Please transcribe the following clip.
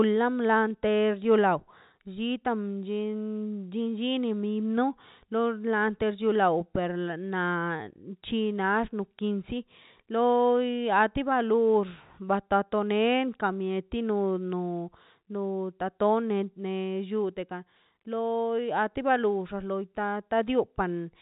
omla lantex llu tlaw llita lli chin llini nim no lo larten chulaw juerlə na chin nax to quince loi a ti ka lui lux bata tonə ka mieti nu por no no tatone ne llutekan loi a ti ba luxan xa loi ta dio an